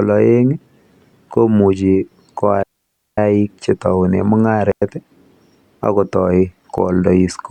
oeng komuchi koale mayaik chetoune mung'aret akotoi koaldois